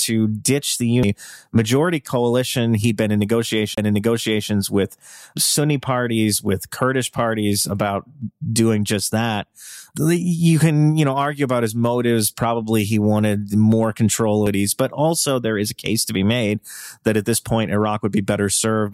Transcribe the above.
to ditch the unity a majority coalition. He'd been in negotiations with Sunni parties, with Kurdish parties about doing just that. You can, you know, argue about his motives. Probably he wanted more control goodies, but also there is a case to be made that at this point Iraq would be better served